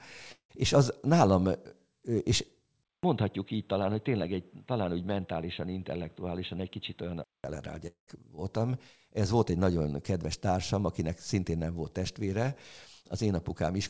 És az nálam, és mondhatjuk így talán, hogy tényleg egy, talán úgy mentálisan, intellektuálisan egy kicsit olyan accelerál gyerek voltam. Ez volt egy nagyon kedves társam, akinek szintén nem volt testvére. Az én apukám